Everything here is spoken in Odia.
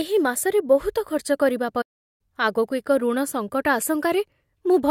ଏହି ମାସରେ ବହୁତ ଖର୍ଚ୍ଚ କରିବା ପରେ, ଆଗକୁ ଏକ ଋଣ ସଙ୍କଟ ଆଶଙ୍କାରେ ମୁଁ